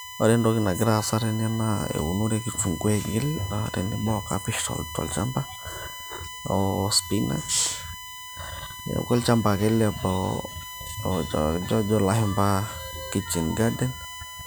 ore entoki nagira aasa tene naa eunore e kitungu aigil naa tenebo o kapish tolchamba o spinach neeku olchamba ake ele loo ojo ilashumpa kitchen garden